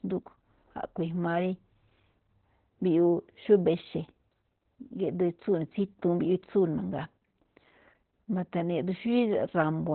xndú, a̱ꞌkhue̱n ijmaa rí mbiꞌyuu xúba̱ ixe̱, géꞌdoo itsúu ne̱, tsítuun mbiꞌyuu itsúu ne̱ mangaa. Ma̱tha̱ne̱ yaꞌduun xúwí ra̱mbo̱,